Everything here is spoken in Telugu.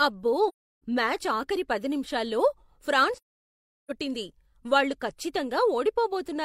అబ్బో! మ్యాచ్ ఆఖరి పది నిముషాల్లో ఫ్రాన్స్ కొట్టింది! వాళ్ళు ఖచ్చితంగా ఓడిపోబోతున్నారనుకున్నా.